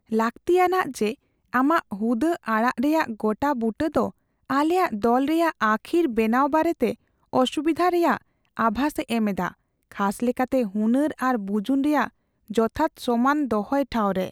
ᱞᱟᱹᱠᱛᱤᱭᱟᱱᱟᱜ ᱡᱮ ᱟᱢᱟᱜ ᱦᱩᱫᱟᱹ ᱟᱲᱟᱜ ᱨᱮᱭᱟᱜ ᱜᱚᱴᱟᱼᱵᱩᱴᱟᱹ ᱫᱚ ᱟᱞᱮᱭᱟᱜ ᱫᱚᱞ ᱨᱮᱭᱟᱜ ᱟᱹᱠᱷᱤᱨ ᱵᱮᱱᱟᱣ ᱵᱟᱨᱮᱛᱮ ᱚᱥᱩᱵᱤᱫᱷᱟ ᱨᱮᱭᱟᱜ ᱟᱵᱷᱟᱥ ᱮ ᱮᱢ ᱮᱫᱟ, ᱠᱷᱟᱥ ᱞᱮᱠᱟᱛᱮ ᱦᱩᱱᱟᱹᱨ ᱟᱨ ᱵᱩᱡᱩᱱ ᱨᱮᱭᱟᱜ ᱡᱚᱛᱷᱟᱛ ᱥᱚᱢᱟᱱ ᱫᱚᱦᱚᱭ ᱴᱷᱟᱣᱨᱮ